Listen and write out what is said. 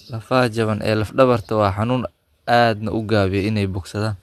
Lafaha jaban ee laf dhabartaada waa xanuun aadna u gaabiya inay bogsadaan.